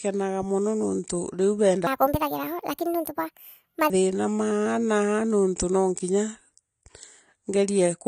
batikonanaga mono nontu riu beendaa kumbithagira o lakini nontu bwa mathina ma aa na aa nontu no nkinya ngorie